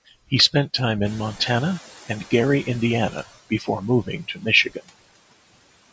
He spent time in Montana and Gary, Indiana before moving to Michigan.